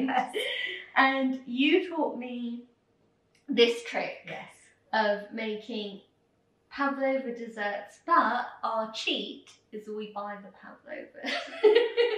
Yes and you taught me this trick yes. of making pavlova desserts, but our cheat is we buy the pavlova.